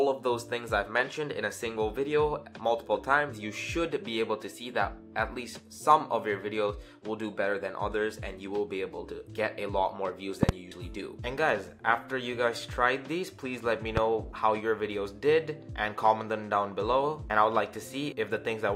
of those things I've mentioned in a single video multiple times, you should be able to see that at least some of your videos will do better than others and you will be able to get a lot more views than you usually do. And guys, after you guys tried these, please let me know how your videos did and comment them down below. And I would like to see if the things that